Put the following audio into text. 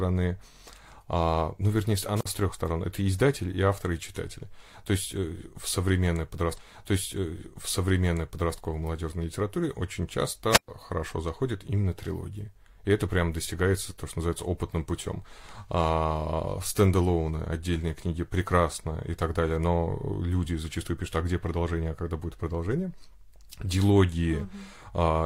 стороны, а, ну, вернее, она с трех сторон. Это и издатель и авторы, и читатели. То есть э, в современной подростковой молодежной литературе очень часто хорошо заходят именно трилогии. И это прям достигается, то, что называется, опытным путем. А, стендалоуны, отдельные книги, прекрасно и так далее. Но люди зачастую пишут, а где продолжение, а когда будет продолжение? Дилогии. Mm-hmm. А,